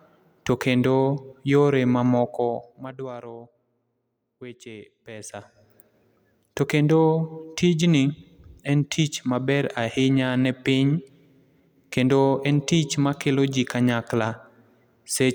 to kendo yore mamoko ma dwaro weche pesa. To kendo tijni en tich maber ahinya ne piny kendo en tich makelo jii kanyakla seche